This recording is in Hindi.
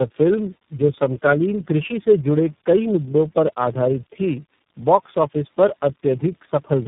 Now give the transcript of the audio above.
फ़िल्म, जो समकालीन कृषि से जुड़े कई मुद्दों पर आधारित थी, बॉक्स ऑफ़िस पर अत्यधिक सफल